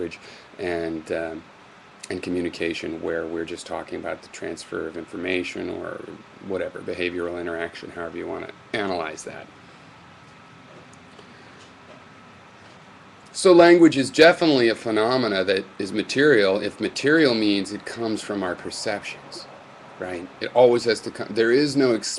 and um, and communication where we're just talking about the transfer of information or whatever behavioral interaction, however you want to analyze that. So language is definitely a phenomena that is material if material means it comes from our perceptions right? It always has to come. There is no